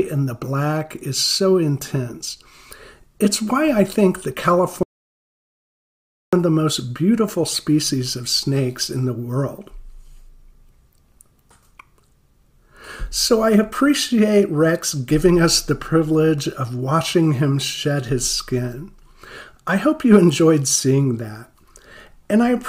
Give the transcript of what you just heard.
and the black is so intense. It's why I think the California of the most beautiful species of snakes in the world. So I appreciate Rex giving us the privilege of watching him shed his skin. I hope you enjoyed seeing that. And I